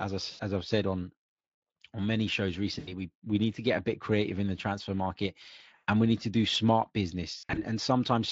as, I, as I've said on on many shows recently we we need to get a bit creative in the transfer market and we need to do smart business and and sometimes